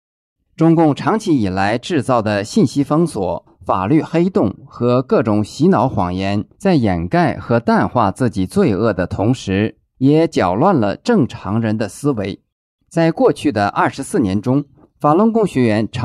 中共长期以来制造的信息封锁、法律黑洞和各种洗脑谎言，在掩盖和淡化自己罪恶的同时，也搅乱了正常人的思维。在过去的二十四年中，法轮功学员承